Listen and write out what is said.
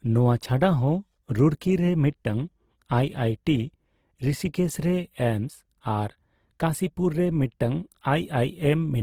ᱱᱚwᱟ ᱪᱷᱟᱰᱟᱦᱚᱸ, ᱨᱩᱨᱠᱤᱨᱮ ᱢᱤᱫᱴᱟᱝ ᱟᱭᱹᱟᱭᱹᱴᱤᱹ ᱨᱤᱥᱤᱠᱮᱥ ᱨᱮ ᱮᱭᱢᱚᱥ ᱟᱨ ᱠᱟᱹᱥᱤᱯᱩᱨ ᱨᱮ ᱢᱤᱫᱴᱟᱝ ᱟᱭᱹᱟᱭᱹᱮᱢᱹ